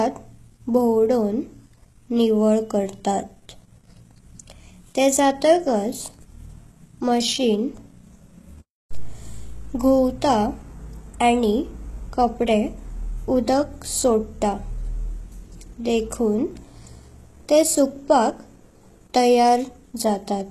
भौवडवोन निवळ करतात। तेंह जाताकच मशीन घुवता आनी कपडे उदक सोडता, देखुन तेंह सुकपाक तैयार जातात।